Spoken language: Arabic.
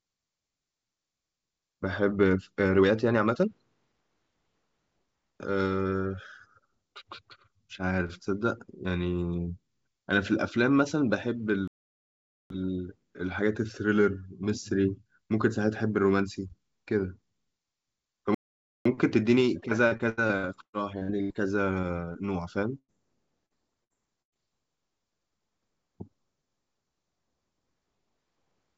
بحب آه، روايات يعني عامه أه مش عارف تصدق يعني انا في الافلام مثلا بحب ال- الحاجات الثريلر ميستري ممكن ساعات احب الرومانسي كده فممكن تديني كذا كذا اقتراح يعني كذا نوع فاهم